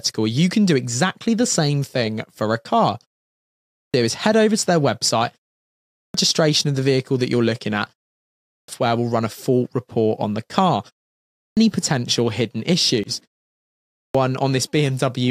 Vertical, you can do exactly the same thing for a car. All do is head over to their website, registration of the vehicle that you're looking at, software will run a full report on the car, any potential hidden issues. one on this BMW